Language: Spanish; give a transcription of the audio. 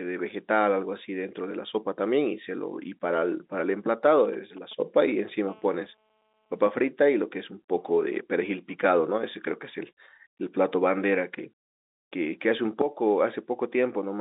de vegetal, algo así dentro de la sopa también y, se lo, y para, el, para el emplatado es la sopa y encima pones papa frita y lo que es un poco de perejil picado, ¿no? Ese creo que es el, el plato bandera que, que, que hace un poco, hace poco tiempo nomás